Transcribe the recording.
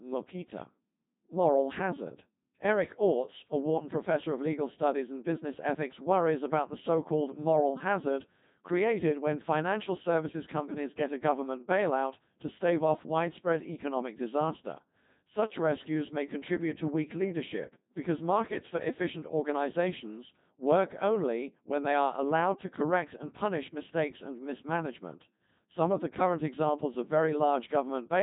Mokita. Moral hazard. Eric Orts, a Wharton Professor of Legal Studies and Business Ethics, worries about the so called moral hazard created when financial services companies get a government bailout to stave off widespread economic disaster. Such rescues may contribute to weak leadership because markets for efficient organizations work only when they are allowed to correct and punish mistakes and mismanagement. Some of the current examples of very large government